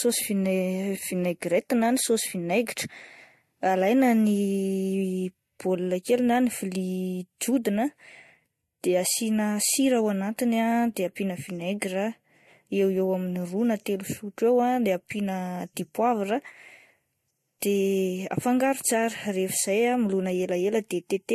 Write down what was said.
sôsy vinai-vinaigrette na ny sôsy vinaigitra, alaina ny baolina kely na ny vilia jodina ah de asina sira ao anatiny ah de ampiana vinaigira eo eo amin'ny roa na telo sotro eo de ampiana dipoavra de afangaro tsara, rehefa izay milona ela ela dia tetehina